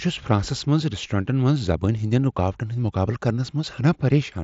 چھس فرانسس منز ریسٹورینٹن منز زبٲنۍ ہندین رکاوٹن ہند مقابلہٕ کرنس منز ہناہ پریشان۔